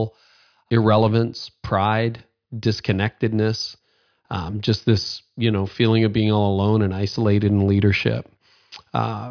Irrelevance, pride, disconnectedness, um, just this, you know, feeling of being all alone and isolated in leadership. Uh,